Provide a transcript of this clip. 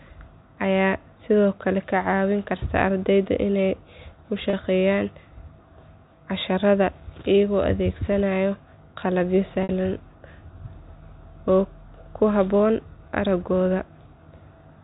ayaa sidoo kale ka caawin kara ardayda inay ku shaqeeyaan casharrada iyagoo adeegsanaya qalabyo sahlan oo ku habboon araggooda.